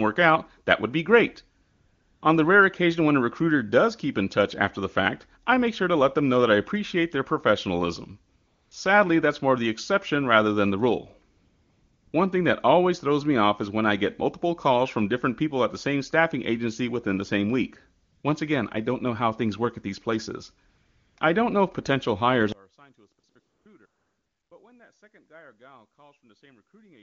work out, that would be great. On the rare occasion when a recruiter does keep in touch after the fact, I make sure to let them know that I appreciate their professionalism. Sadly, that's more the exception rather than the rule. One thing that always throws me off is when I get multiple calls from different people at the same staffing agency within the same week. Once again, I don't know how things work at these places. I don't know if potential hires are assigned to a specific recruiter, but when that second guy or gal calls from the same recruiting